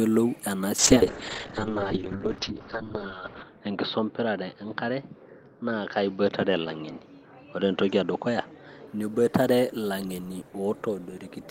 piiyiolou ena siai enaa yioloti enaa enkisombirare enkare naa kaiboitare ilang'eni ore entoki e dukuya niboitare ilang'eni otoodorikitia